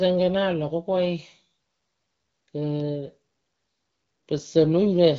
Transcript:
kɨsɨsǝŋkǝ nah lɔ kʊkɔɛye. kɨ pɨ sǝ no yurǝ